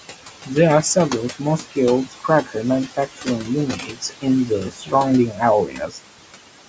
There are several small-scale cracker manufacturing units in the surrounding areas.